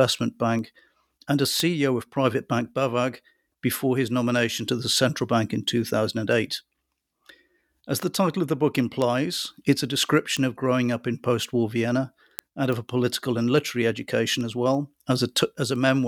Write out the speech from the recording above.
Investment Bank and as CEO of private bank BAWAG before his nomination to the central bank in 2008. As the title of the book implies, it's a description of growing up in post war Vienna and of a political and literary education as well as a, t- as a memoir